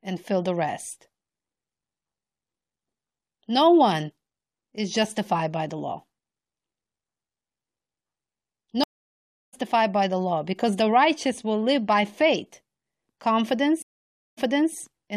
and fill the rest. No one is justified by the law. No justified by the law because the righteous will live by faith, confidence, and